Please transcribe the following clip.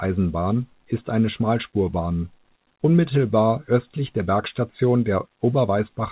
Waldeisenbahn ist eine Schmalspurbahn; unmittelbar östlich der Bergstation der Oberweißbacher